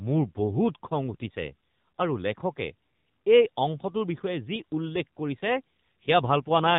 মোৰ বহুত খং উঠিছে আৰু লেখকে এই অংশটোৰ বিষয়ে যি উল্লেখ কৰিছে সেয়া ভাল পোৱা